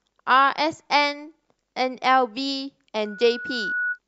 R S N N L B and J P